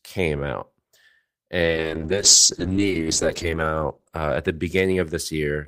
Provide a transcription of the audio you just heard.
came out. And this news that came out uh, at the beginning of this year,